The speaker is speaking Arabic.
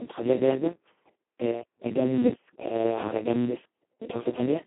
وتخليها جاهزه آه، على جنب في آه، على جنب في في طاسة تانية